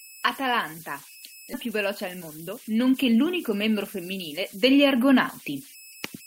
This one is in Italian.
Atalanta: La più veloce al mondo nonché l'unico membro femminile degli Argonauti.